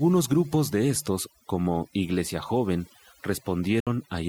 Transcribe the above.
Algunos grupos de estos, como Iglesia Joven, respondieron